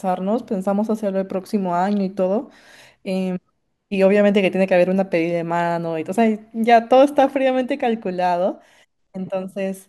casarnos, pensamos hacerlo el próximo año y todo. em, y obviamente que tiene que haber una pedida de mano y todo, o sea, ya todo está fríamente calculado. Entonces,